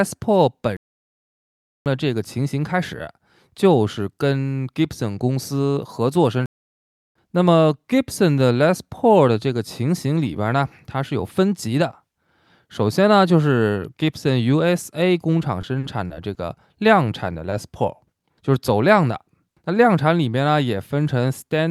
Paul 本了这个情形开始，就是跟 Gibson 公司合作生那么 Gibson 的 Les Paul 的这个情形里边呢，它是有分级的。首先呢，就是 Gibson USA 工厂生产的这个量产的 Les Paul，就是走量的。那量产里面呢，也分成 Standard